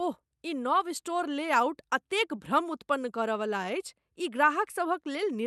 ओह, ई नव store layout एतेक भ्रम उत्पन्न कर वाला अछि। ई ग्राहकसभक लेल